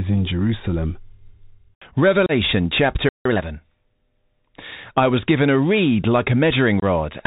is in Jerusalem. Revelation chapter 11. I was given a reed like a measuring rod,